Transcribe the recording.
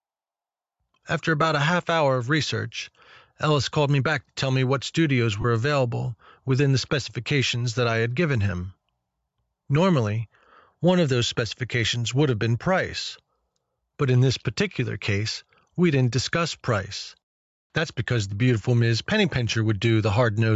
After about a half hour of research, Ellis called me back to tell me what studios were available within the specifications that I had given him. Normally, one of those specifications would have been price, but in this particular case, we didn't discuss price. That's because the beautiful Ms. Pennypincher would do the hard nosed